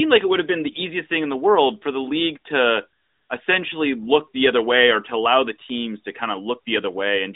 seemed like it would have been the easiest thing in the world for the league to essentially look the other way or to allow the teams to kind of look the other way and